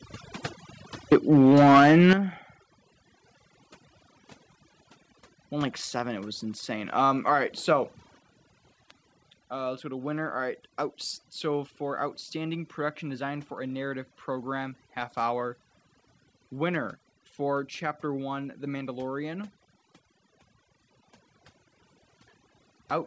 It won won like seven. It was insane. Um, all right, so uh, let's go to winner. All right, out. So for outstanding production design for a narrative program, half hour. Winner for chapter one, The Mandalorian.